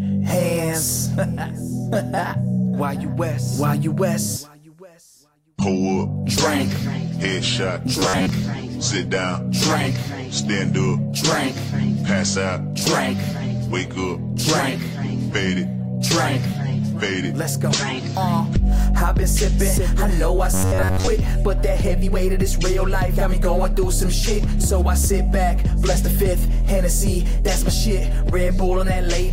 hands. Why Y.U.S.? you west? Pull up, drink. Headshot, drink. Sit down, drink. Stand up, drink. Pass out, drink. Wake up, drink. Faded, drink faded. Let's go. Uh, I've been sipping. I know I said I quit, but that heavyweight of this real life got me going through some shit. So I sit back, bless the fifth, Hennessy, that's my shit. Red Bull on that late